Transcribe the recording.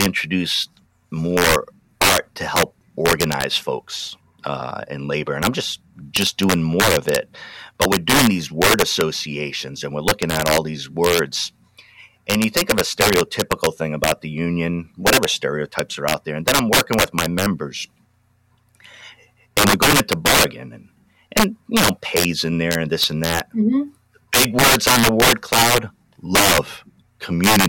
introduce more art to help organize folks uh, in labor, and I'm just just doing more of it. But we're doing these word associations, and we're looking at all these words. And you think of a stereotypical thing about the union, whatever stereotypes are out there. And then I'm working with my members, and we're going into bargaining, and you know, pays in there and this and that. Mm-hmm. Big words on the word cloud: love, community,